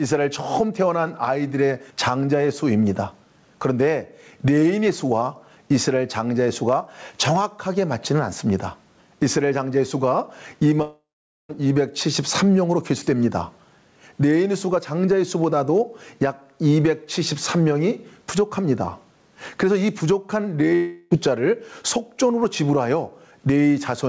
이스라엘 처음 태어난 아이들의 장자의 수입니다. 그런데 레인의 수와 이스라엘 장자의 수가 정확하게 맞지는 않습니다. 이스라엘 장자의 수가 22,273명으로 계수됩니다. 레인의 수가 장자의 수보다도 약 273명이 부족합니다. 그래서 이 부족한 레인의 숫자를 속전으로 지불하여 레이